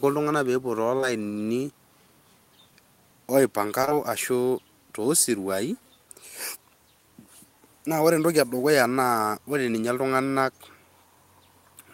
iltunganak pepuo toolainini oipankaro ashu toosiruai naa ore entoki edukuya naa ore ninye iltunganak